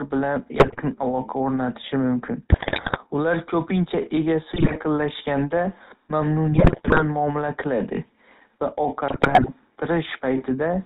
bilan yaqin aloqa o‘rnatishi mumkin. Ular ko‘pincha egasi yaqinlashganda mamnuniyat bilan muomala qiladi va ovqatlantirish paytida